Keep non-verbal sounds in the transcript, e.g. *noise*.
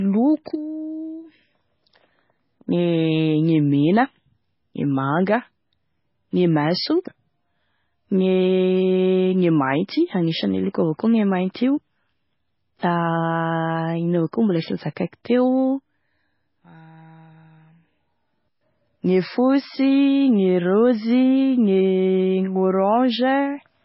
loko e mena e manga e mainso e mainty, anisane loko avao koa e mainty io aaaa ino avao koa e mbola sy nozakaiko teo *hesitation* gne fosy gne rozy gne orange